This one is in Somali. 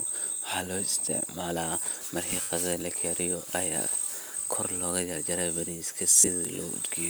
waxa lo istacmala marki qadada lakariyo aya kor loga jar jara bariska, sidhi loo udgiyo